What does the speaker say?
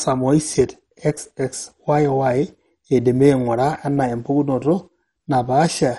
Artam oisiet, XXYY eidimi aing'ura anaa empukunoto naapaashaa